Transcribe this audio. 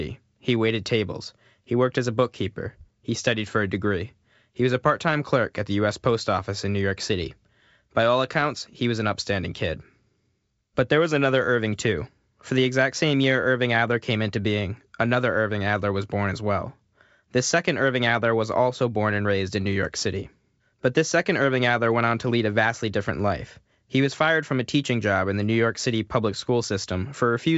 He waited tables. He worked as a bookkeeper. He studied for a degree. He was a part time clerk at the U.S. Post Office in New York City. By all accounts, he was an upstanding kid. But there was another Irving, too. For the exact same year Irving Adler came into being, another Irving Adler was born as well. This second Irving Adler was also born and raised in New York City. But this second Irving Adler went on to lead a vastly different life. He was fired from a teaching job in the New York City public school system for refusing